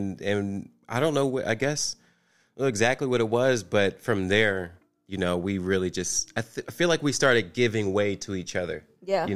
and I don't know. What, I guess exactly what it was, but from there, you know, we really just. I, th- I feel like we started giving way to each other. Yeah. You